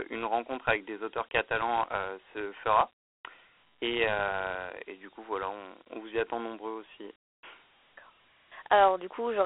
une rencontre avec des auteurs catalans se fera. Et, du coup, voilà, on, vous y attend nombreux aussi. Alors du coup, je